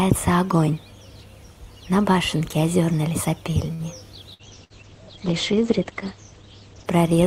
огонь на башенке озерной лесопильни. Лишь изредка прорезывает